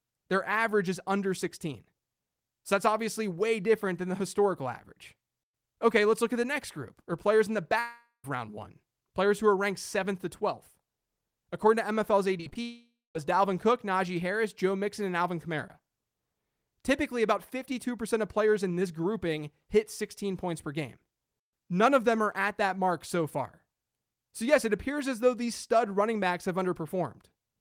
Their average is under 16. So that's obviously way different than the historical average. Okay, let's look at the next group, or players in the back round one, players who are ranked 7th to 12th. According to MFL's ADP, was Dalvin Cook, Najee Harris, Joe Mixon, and Alvin Kamara. Typically, about 52% of players in this grouping hit 16 points per game. None of them are at that mark so far. So, yes, it appears as though these stud running backs have underperformed.